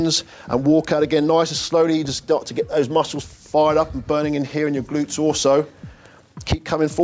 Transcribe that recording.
and walk out again nice and slowly, you just start to get those muscles fired up and burning in here and your glutes also. Keep coming